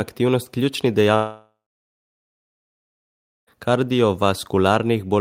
aktivnost ključni dejavnik kardiovaskularnih